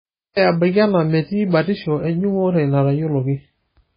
Ore ebaiki ena, metii batisho enjung'ore natayioloki.